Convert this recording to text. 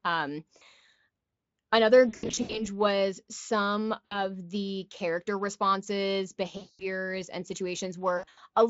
um Another good change was some of the character responses, behaviors, and situations were a